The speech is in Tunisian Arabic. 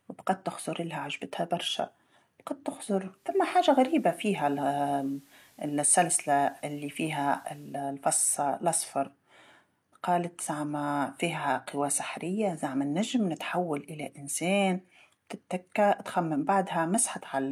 وبقات تخزلها عجبتها برشا، بقات تخزر، ثما حاجه غريبه فيها، ال- السلسلة اللي فيها ال- الفص اللصفر، قالت زعما فيها قوى سحريه، زعما نجم تحول إلى إنسان، تتكى تخمم بعدها، مسحت